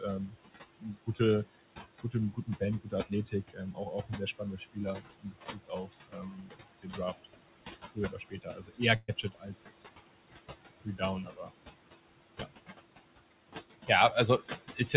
ähm, gute, gute, guten Band, gute Athletik, ähm, auch, auch ein sehr spannender Spieler in Bezug auf ähm, den Draft früher oder später. Also eher Gadget als Three Down, aber ja, also ist